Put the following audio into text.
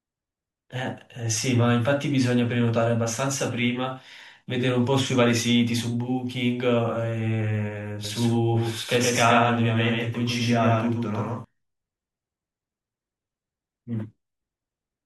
Eh, eh, sì, ma infatti bisogna prenotare abbastanza prima, vedere un po' sui vari siti, su Booking, eh, su Skyscanner ovviamente, e conciliare tutto, no? Mm.